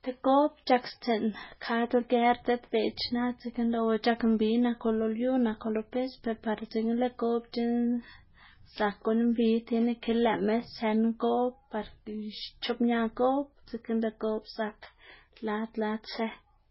tib go'b c̲h̲akstsiꞌn kad lger diꞌt beꞌd xna, dzekna lëꞌwu c̲h̲ak mbi, naku lo lyu, naku lo pis ber par dzekna lëꞌ goꞌb c̲h̲eꞌn zak guꞌnn mbi tiene ke lëꞌma sën goꞌb par ic̲h̲oꞌbña goꞌb, dzekna lëꞌ goꞌb zak lad lad së.